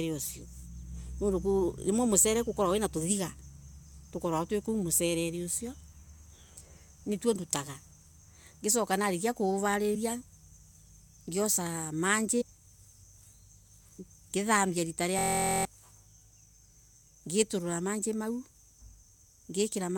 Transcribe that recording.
rimwe mucele akarogwa wina tuthiga tukoragwa twi muceleli ucio. Nituo ndutaga ngicoka narikia kuvariria ngiosa maji ngithambia rita via ngitula maji mau ngikera